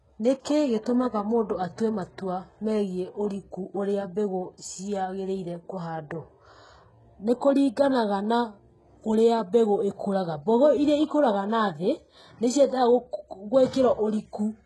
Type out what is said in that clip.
Nĩkĩ gĩtũmaga mũndũ atue matua megiĩ ũriku ũrĩa mbegũ ciagĩrĩire kũhandwo? Nĩ kũringanaga na ũrĩa mbegũ ikũraga. Mbũgũ iria ikũraga na thĩ, nĩciendaga gũĩkĩrwo ũriku